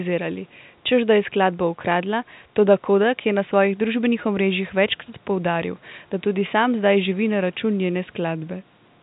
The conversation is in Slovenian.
kritizirali, češ da je skladbo ukradla, toda Kodak je na svojih družbenih omrežjih večkrat poudaril, da tudi sam zdaj živi na račun njene skladbe.